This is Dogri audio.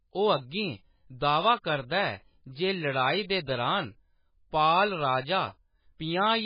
ओह्‌‌ अग्गें दाह्‌वा करदा ऐ जे लड़ाई दे दुरान, पाल राजा पंजाह्